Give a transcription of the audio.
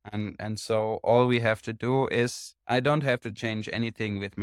And, and so all we have to do is I don't have to change anything with